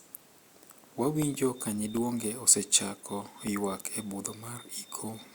Wawinjo ka nyidwonge osechako ywak e budho mar iko